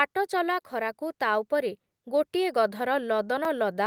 ବାଟଚଲା ଖରାକୁ ତା' ଉପରେ ଗୋଟିଏ ଗଧର ଲଦନ ଲଦା